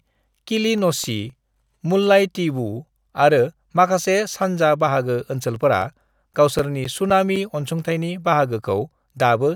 किलिन'ची, मुल्लाइतीवू आरो माखासे सान्जा बाहागो ओनसोलफोरा गावसोरनि सुनामी अनसुंथाइनि बाहागोखौ दाबो